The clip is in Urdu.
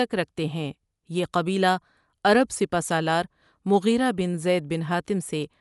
تک رکھتے ہیں یہ قبیلہ عرب سپہ سالار مغیرہ بن زید بن ھاتم سے